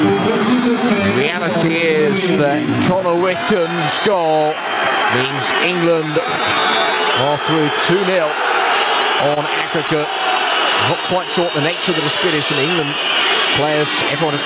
Reality is that Connor Wickham's goal means England are through 2 0 on aggregate. not quite sure the nature of the dispute is from England players. Everyone just